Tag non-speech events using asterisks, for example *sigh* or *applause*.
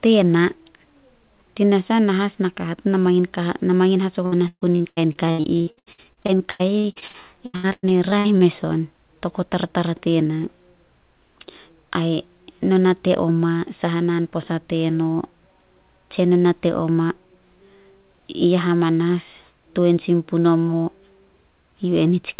Kate na, tanasah na as nakatuun na mangin *unintelligible* hasagohan as gun kain kai ih. Kain kai ih, e hare ne raeh mes on, togo tartara tena. Ai no nate oma saha naan posa teno. Tse no nate oma, i ya hamanas tuan sin punomo. Yu eh nitsi